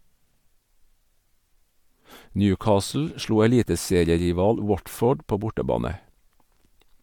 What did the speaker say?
Newcastle slo eliteserierival Watford på bortebane.